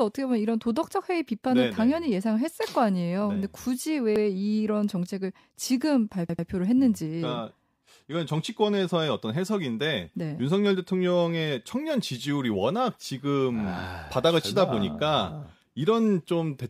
어떻게 보면 이런 도덕적 해이 비판을 네, 네, 당연히 예상을 했을 거 아니에요. 네. 근데 굳이 왜 이런 정책을 지금 발표를 했는지. 음, 그러니까 이건 정치권에서의 어떤 해석인데 네. 윤석열 대통령의 청년 지지율이 워낙 지금 아, 바닥을 치다 보니까 이런 좀